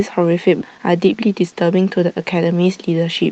horrific are deeply disturbing to the Academy's leadership